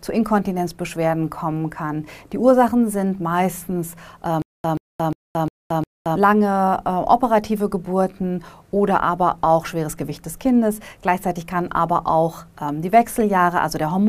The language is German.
zu Inkontinenzbeschwerden kommen kann. Die Ursachen sind meistens ähm, lange äh, operative Geburten oder aber auch schweres Gewicht des Kindes. Gleichzeitig kann aber auch ähm, die Wechseljahre, also der